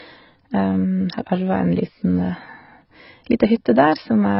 Har arva en liten lita hytte der som jeg